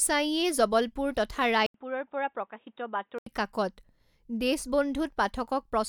পৰসাঈয়ে জবলপুৰ তথা ৰায়পুৰৰ পৰা প্ৰকাশিত বাতৰি কাকত দেশবন্ধুত পাঠকক